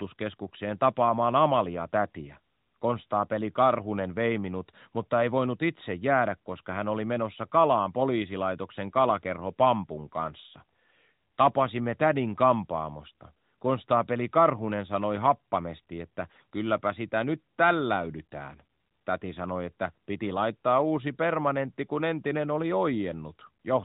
kuntoutuskeskukseen tapaamaan Amalia tätiä. Konstaapeli Karhunen vei minut, mutta ei voinut itse jäädä, koska hän oli menossa kalaan poliisilaitoksen kalakerho Pampun kanssa. Tapasimme tädin kampaamosta. Konstaapeli Karhunen sanoi happamesti, että kylläpä sitä nyt tälläydytään. Täti sanoi, että piti laittaa uusi permanentti, kun entinen oli oijennut.